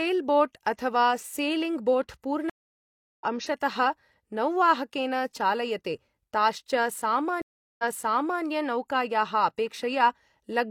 sailboat अथ वा sailing boat पूर्णतः अंशतः नौवाहकेन चालयते, ताश्च सामान्यनौकायाः अपेक्षया